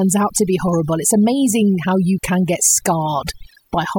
out to be horrible? It's amazing how you can get scarred by